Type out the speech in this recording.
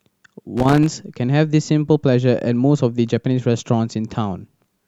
ones can have this simple pleasure at most of the Japanese restaurants in town